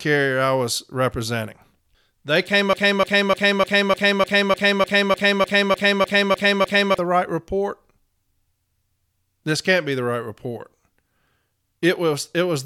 carrier I was representing. They came up the right report? This can't be the right report. It was it was